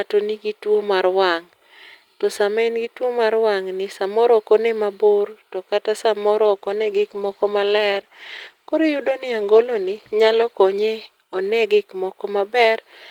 ngato ni gi tuo mar wang' to saa ma en gi tuo mar wang' ni saa moro ok onee ma bor to kata saa moro ok one gik moko ma ler, koro iyudo ni angolo ni nyalo konye one gik moko ma ber